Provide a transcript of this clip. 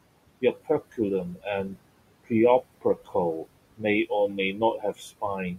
The operculum and preopercle may or may not have spines.